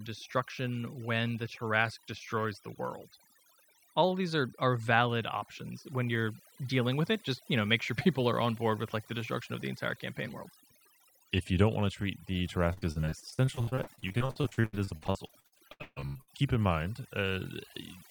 destruction when the Tarrasque destroys the world. All these are, are valid options when you're dealing with it. Just, you know, make sure people are on board with like the destruction of the entire campaign world. If you don't want to treat the Tarrasque as an existential threat, you can also treat it as a puzzle. Um, keep in mind, uh,